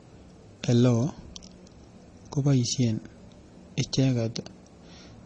eleoo koboisien icheket